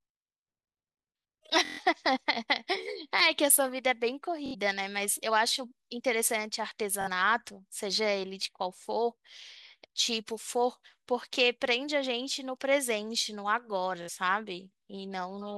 é que a sua vida é bem corrida, né? Mas eu acho interessante artesanato, seja ele de qual for. Tipo, for porque prende a gente no presente, no agora, sabe? E não no,